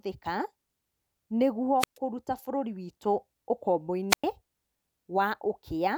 nĩ guo kũruta bũrũri witũ ũkombo-inĩ wa ũkĩa